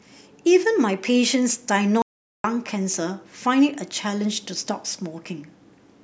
even my patients diagnosed lung cancer find it a challenge to stop smoking